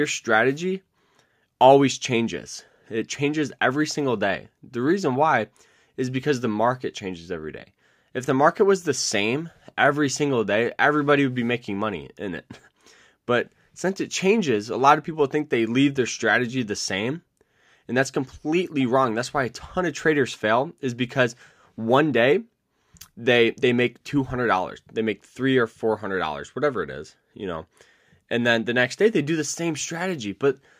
strategy always changes. It changes every single day. The reason why is because the market changes every day. If the market was the same every single day, everybody would be making money in it. But since it changes, a lot of people think they leave their strategy the same, and that's completely wrong. That's why a ton of traders fail is because one day they they make two hundred dollars. They make three or four hundred dollars, whatever it is, you know. And then the next day they do the same strategy. But